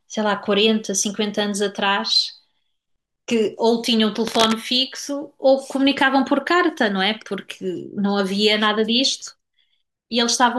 sei lá, 40, 50 anos atrás? que ou tinham o telefone fixo ou comunicavam por carta, não é? Porque não havia nada disto e eles estavam